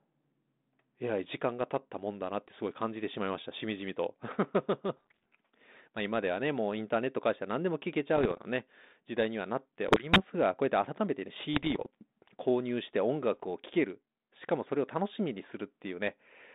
えらい時間が経ったもんだなってすごい感じてしまいました。しみじみと。まあ今ではね、もうインターネット会社何でも聞けちゃうようなね、時代にはなっておりますが、こうやって改めてね、CD を購入して音楽を聴けるしかもそれを楽しみにするっていうね、